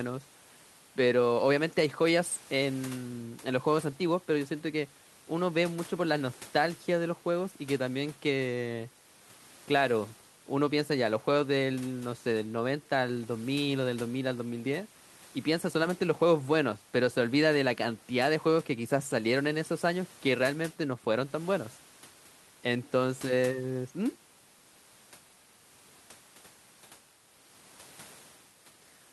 buenos, pero obviamente hay joyas en, en los juegos antiguos, pero yo siento que uno ve mucho por la nostalgia de los juegos y que también que, claro, uno piensa ya, los juegos del, no sé, del 90 al 2000 o del 2000 al 2010 y piensa solamente en los juegos buenos, pero se olvida de la cantidad de juegos que quizás salieron en esos años que realmente no fueron tan buenos. Entonces... ¿Mm?